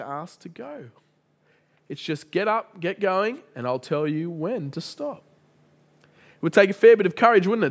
asked to go. It's just get up, get going, and I'll tell you when to stop. It would take a fair bit of courage, wouldn't it,